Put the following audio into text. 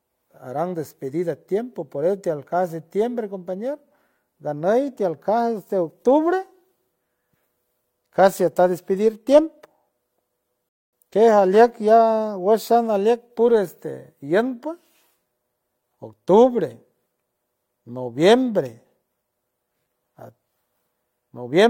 esto tieljas de tiember compañero ganuy tiel caj este octubre casi esta despedir tiempo quejak luak ya woshana liak puro este guñuy pue octubre, noviembre, noviembre,